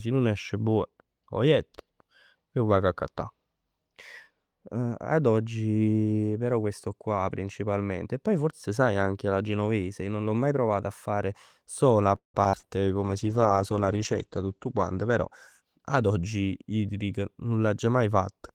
si nun esce buono 'o jett e 'o vag accattà. Ad oggi però questo qua principalmente. E poi forse sai anche la genovese. Io non l'ho mai provata a fare. So la parte come si fa. So la ricetta, tutt quant, però ad oggi ij t' dic, nun l'agg maje fatt.